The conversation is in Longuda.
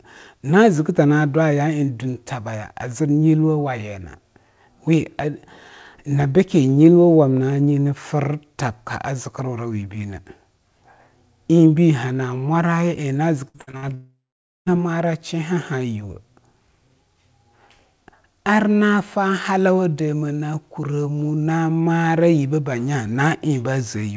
Na zikita ni dwa ya ie dutabaya a zir nyilwuwa na yina bukumbu nyilwu wamna ni fir tabkina azi kir wuriwubina ibi haa na mwora ya ina na mara shihihawuwa ana fa halawa na kuromuwa na mara yibiba nya na ie ih ba zee